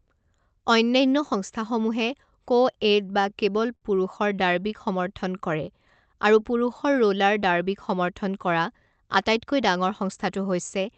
অন্যান্য সংস্থাসমূহে কোএড বা কেৱল পুৰুষৰ ডাৰ্বিক সমৰ্থন কৰে আৰু পুৰুষৰ ৰোলাৰ ডাৰ্বিক সমৰ্থন কৰা আটাইতকৈ ডাঙৰ সংস্থাটো হৈছে